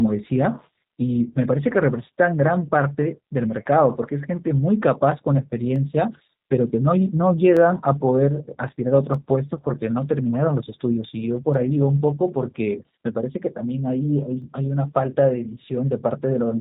como decía, y me parece que representan gran parte del mercado, porque es gente muy capaz con experiencia pero que no, lle- no llegan a poder aspirar a otros puestos porque no terminaron los estudios. Y yo por ahí iba un poco porque me parece que también ahí hay, hay una falta de visión de parte de la